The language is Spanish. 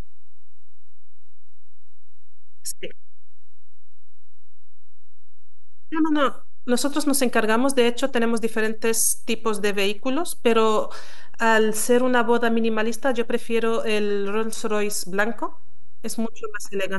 sí. No, no, no. Nosotros nos encargamos, de hecho, tenemos diferentes tipos de vehículos, pero al ser una boda minimalista, yo prefiero el Rolls-Royce blanco. Es mucho más elegante.